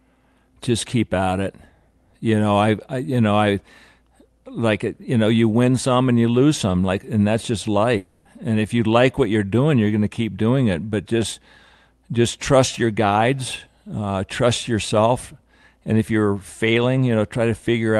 Just keep at it. You know, I, I you know, I like it, uh, you know, you win some and you lose some, like, and that's just life. And if you like what you're doing, you're going to keep doing it. But just, just trust your guides, uh, trust yourself, and if you're failing you know try to figure